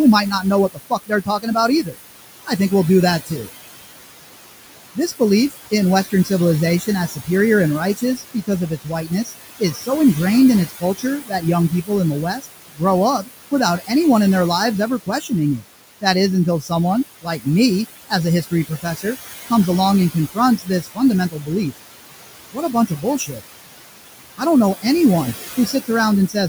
who might not know what the fuck they're talking about either. I think we'll do that too. This belief in Western civilization as superior and righteous because of its whiteness is so ingrained in its culture that young people in the West grow up without anyone in their lives ever questioning it. That is, until someone, like me, as a history professor, comes along and confronts this fundamental belief. What a bunch of bullshit. I don't know anyone who sits around and says,